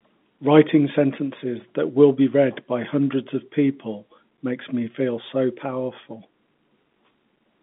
Writing sentences that will be read by hundreds of people makes me feel so powerful!